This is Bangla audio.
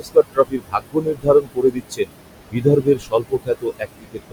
ট্রফির ভাগ্য নির্ধারণ করে দিচ্ছেন বিদর্ভের স্বল্পখ্যাত এক ক্রিকেট